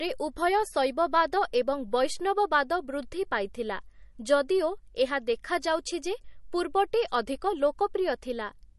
ଉଭୟ ଶୈବବାଦ ଏବଂ ବୈଷ୍ଣବବାଦ ବୃଦ୍ଧି ପାଇଥିଲା, ଯଦିଓ ଏହା ଦେଖାଯାଉଛି ଯେ ପୂର୍ବଟି ଅଧିକ ଲୋକପ୍ରିୟ ଥିଲା ।